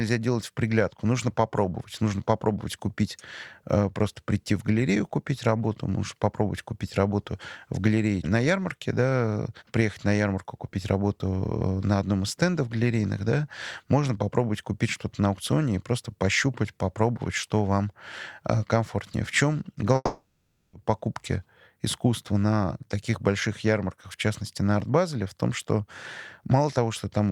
нельзя делать в приглядку. Нужно попробовать. Нужно попробовать купить, э, просто прийти в галерею, купить работу. Можно попробовать купить работу в галерее на ярмарке, да, приехать на ярмарку, купить работу э, на одном из стендов галерейных, да. Можно попробовать купить что-то на аукционе и просто пощупать, попробовать, что вам э, комфортнее. В чем главное покупки – искусства на таких больших ярмарках, в частности на Артбазеле, в том, что мало того, что там